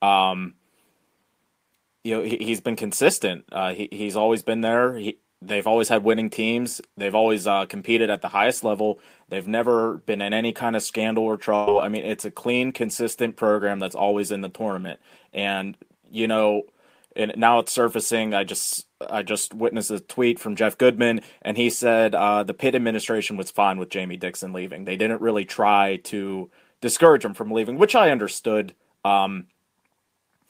Um, you know, he, has been consistent. Uh, he, he's always been there. He, They've always had winning teams. They've always uh, competed at the highest level. They've never been in any kind of scandal or trouble. I mean, it's a clean, consistent program that's always in the tournament. And you know, and now it's surfacing. I just I just witnessed a tweet from Jeff Goodman, and he said uh, the Pitt administration was fine with Jamie Dixon leaving. They didn't really try to discourage him from leaving, which I understood. Um,